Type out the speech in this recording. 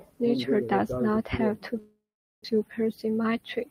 Nature does not have to supersymmetric